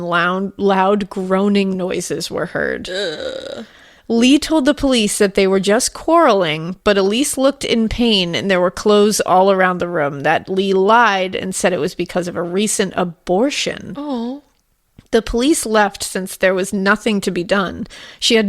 loud, loud groaning noises were heard. Ugh. Lee told the police that they were just quarreling, but Elise looked in pain and there were clothes all around the room. That Lee lied and said it was because of a recent abortion. Oh. The police left since there was nothing to be done. She had